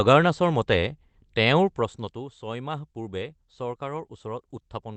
জৰ্গানাছৰ মতে, তেওঁৰ প্ৰশ্নটো ছয় মাহ পূৰ্বে চৰকাৰৰ ওচৰত উত্থাপন